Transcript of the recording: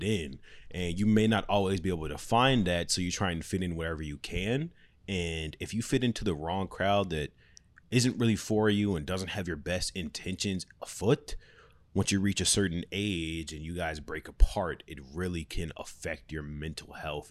in and you may not always be able to find that so you try and fit in wherever you can and if you fit into the wrong crowd that isn't really for you and doesn't have your best intentions afoot once you reach a certain age and you guys break apart it really can affect your mental health